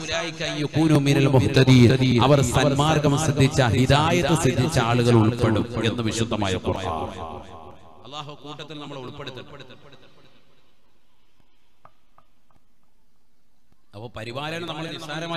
അവർ സന്മാർഗം സിദ്ധിച്ച ഹിതായത് സിദ്ധിച്ച ആളുകൾ ഉൾപ്പെടും എന്ന് വിശുദ്ധമായ അള്ളാഹു കൂട്ടത്തിൽ നമ്മൾ ഉൾപ്പെടുത്തും അപ്പൊ പരിപാലനം നമ്മൾ നിസ്സാരമായി